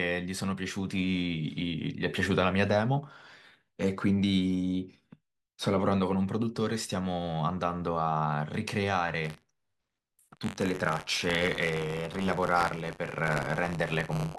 gli sono piaciuti, gli è piaciuta la mia demo e quindi sto lavorando con un produttore, stiamo andando a ricreare tutte le tracce e rilavorarle per eh, renderle comunque